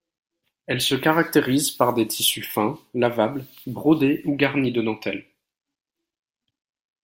Elle se caractérise par des tissus fins, lavables, brodés ou garnis de dentelles.